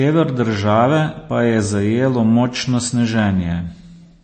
Sever države pa je zajelo močno sneženje.